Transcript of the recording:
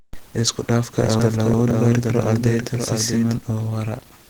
Isku-dhafka (awoodda lagu gaari karo ardayda si siman oo waara)